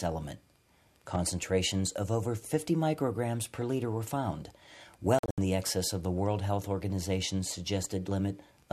element. Concentrations of over 50 micrograms per liter were found, well in the excess of the World Health Organization's suggested limit